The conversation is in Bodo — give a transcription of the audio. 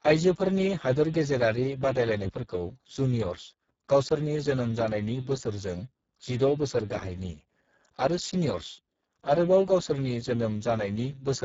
आयजोफोरनि हादोरगेजेरारि बादायलायनायफोरखौ जुनियर्स, गावसोरनि जोनोम जानायनि बोसोरजों 16 बोसोर गाहायनि; आरो सिनियर्स, आरोबाव गावसोरनि जोनोम जानायनि